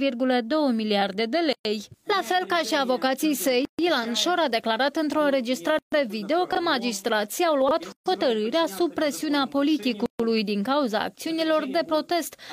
5,2 miliarde de lei. La fel ca și avocații săi, Ilan Șor a declarat într-o înregistrare video că magistrații au luat hotărârea sub presiunea politicului din cauza acțiunilor de protest